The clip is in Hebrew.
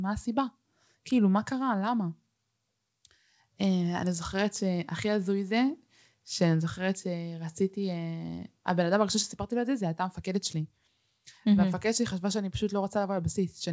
מה הסיבה? כאילו, מה קרה? למה? אה, אני זוכרת שהכי הזוי זה, שאני זוכרת שרציתי, אה, הבן אדם הראשון שסיפרתי לו את זה, זה הייתה המפקדת שלי. והמפקדת שלי חשבה שאני פשוט לא רוצה לבוא לבסיס, שאני